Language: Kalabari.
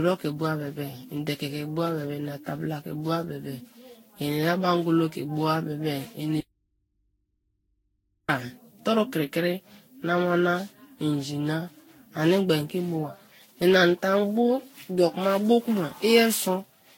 duro ke bua bebe, en dede ke bua bebe, en atabi la ke bua bebe, koru krikri, na ma inji na ani gba en bo ba, en an tan bo, ibioku ma bo kma i yer so